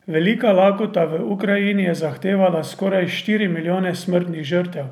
Velika lakota v Ukrajini je zahtevala skoraj štiri milijone smrtnih žrtev!